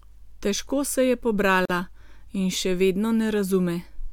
Težko se je pobrala in še vedno ne razume.